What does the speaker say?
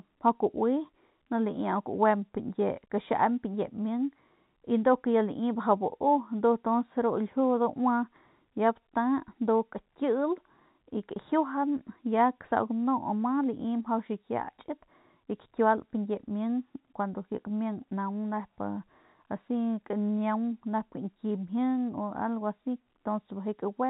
kaue ni laiau kague kaxiañp nkie ming y nduk lai ya mjau bau ndu tuns ru ljiu daua ya bata ndu kakil y kajiuajan y ya kasau ganu ama lai mjau xikiatchat y kakiuap ñkie ming kuandu ji kamiang naung nep asi kañiaung nep kañki mjing o algo asintuns bijiy kaguemp